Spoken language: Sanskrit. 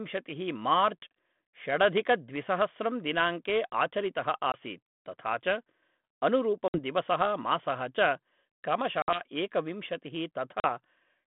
एकविंशतिः मार्च षडधिकद्विसहस्रं दिनाङ्के आचरितः आसीत् तथा च अनुरूपं दिवसः मासः च क्रमशः एकविंशतिः तथा